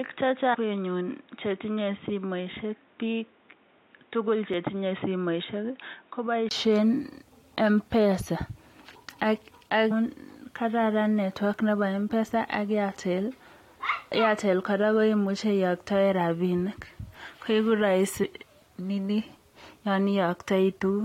chechang kokwenyun chetinye simoishek biik tukul chetinye simoishekkoboishen mesa ak amun kararan network nebo mpesa ak airtel, airtel kora imuche iyoktoen rabinikkoiku roisi ninii yoon iyoktoi tukuk.